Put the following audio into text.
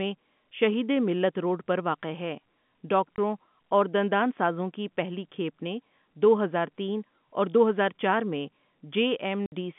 میں شہید ملت روڈ پر واقع ہے ڈاکٹروں اور دندان سازوں کی پہلی کھیپ نے دو ہزار تین اور دوہزار چار میں جے ایم ڈی